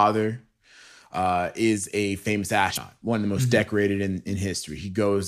father uh, is a famous astronaut, one of the most mm-hmm. decorated in, in history. He goes